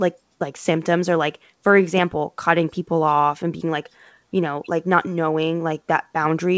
like like symptoms or like for example cutting people off and being like you know like not knowing like that boundary